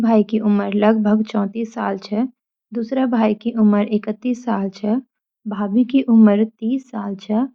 भाई की उमर लगभग चौंतीस साल छ, दूसरा भाई की उमर इकतीस साल छ, भाभी की उमर तीस साल छा।